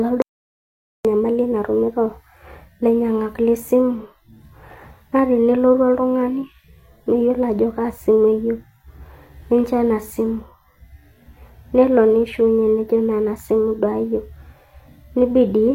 loldulka, enyamali natumito ilainyiangak le simu, naa tenelotu oltungani, meyiolo ajo kaa simu eyieu. nelo neshukunye nejo imme ena simu duo ayieu. nibidi,